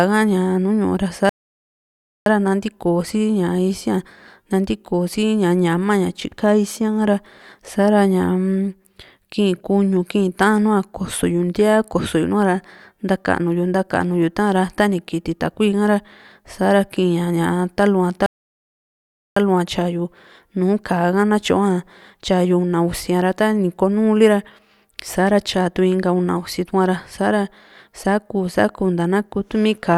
ñaa nùù ñu´u ra sa´ra nantiko si isáa nanitiko si ñama ña tyi ka isia´ra sa´ra ñaa-m kii kuñu kii ta´an nùù a koso yu ntíaa koso yu nuá ntakanu yu ntakanu yu ta´a ra ta ni kiti takui ka ra sa´ra lkii ña ña ta´lua ta´lua tyayu nùù ka´a ha na tyoa tyayu una usi a´ra tani konuli ra sa´ra tyaa tuu una usi tuaa´ra sa´ra saku saku nta na kuti mi ka´a